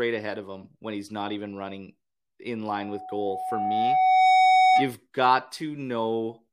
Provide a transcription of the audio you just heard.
ahead of him when he's not even running in line with goal. For me, you've got to know